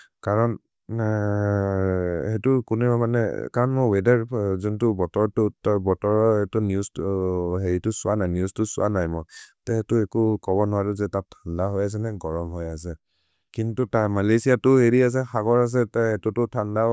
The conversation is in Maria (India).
करन् म वेअथेर् जन्तो बतर् तु बतर् एतो नेव्स् तु स्वन नेव्स् तु स्वन इम। एतो एकु कवन् वरु जे तत् थन्द होइ असे ने गरम् होइ असे किन्तु मलय्सिअ तु हेरि असे हगर् असे एतो तु थन्द हो